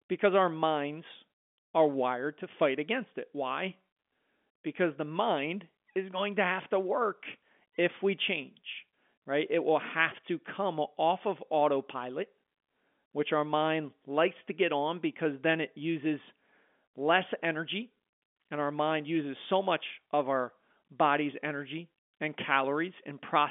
because our minds are wired to fight against it. Why? Because the mind is going to have to work if we change, right? It will have to come off of autopilot, which our mind likes to get on because then it uses less energy and our mind uses so much of our body's energy and calories and